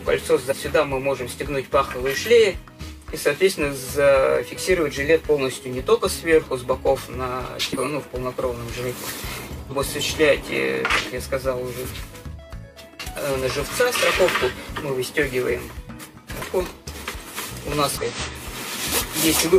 полукольцо сзади. Сюда мы можем стегнуть паховые шлеи, и, соответственно, зафиксировать жилет полностью не только сверху, с боков на теле ну, в полнокровном жилете. чтобы осуществлять, э, как я сказал уже, э, на живца страховку, мы выстегиваем морковку. У нас есть